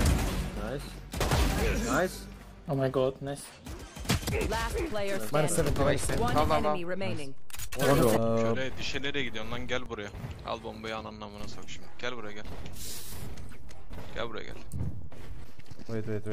Nice. Nice. Oh my god, nice. Last player standing. One enemy remaining. Oğlum şöyle dişe nereye gidiyorsun lan gel buraya. Al bombayı an anlamına sok şimdi. Gel buraya gel. Gel buraya gel. Wait wait